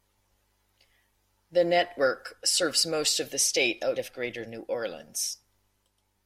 The network serves most of the state outside of Greater New Orleans.